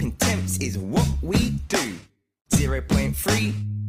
in tenths is what we do. 0.3,